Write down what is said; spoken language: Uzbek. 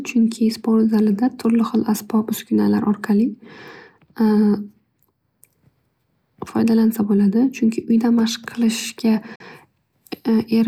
Chunki sport zalida turli xil asbob uskunalar orqali foydalansa bo'ladi. Chunki uyda mashq qilishga